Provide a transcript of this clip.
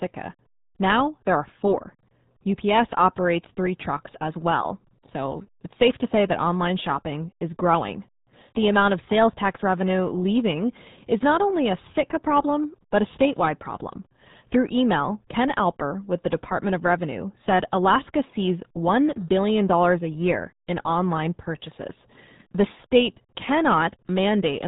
Sitka. Now, there are four. UPS operates three trucks as well, so it's safe to say that online shopping is growing. The amount of sales tax revenue leaving is not only a Sitka problem, but a statewide problem. Through email, Ken Alper with the Department of Revenue said Alaska sees $1 billion a year in online purchases. The state cannot mandate an